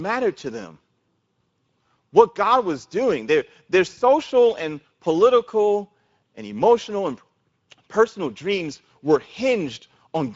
mattered to them. What God was doing, their, their social and political and emotional and personal dreams were hinged on